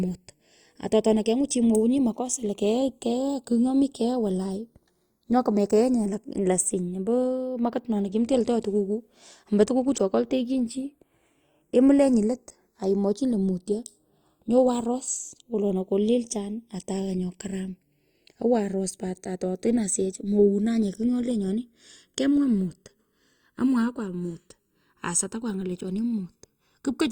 mut. Ato atona kenywun mwonyi. chi makosa lo keo kigh nyomi, wolai nyo komokea nye lo siny ombo makit nona kemitenyi olteoi tukukuu. ombo turukuu cho kolteichinyi, chi, imuleny lot aimwochinyi, lo mutyo nyo wan ros wolona kolelchan ataghan nyo karam, owan ros pat ato teno asiyech, muounanye kigh nyole nyoni, kemwaa mut, amwaghakwa mut, asatakwa ng’alechoni mut, kupkochi